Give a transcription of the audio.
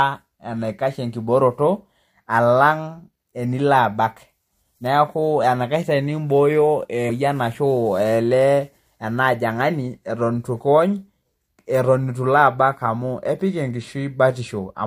enaikash enkibooroto alang enilo abak, neaku eneikach tenimbooyo emoyian ashu aee ena ajang'ani eton eitu kiony, eton ilo abak amuu eik enkishui batisho